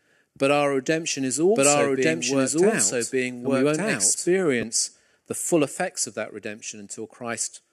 but our redemption is also being worked out, and we won't experience the full effects of that redemption until Christ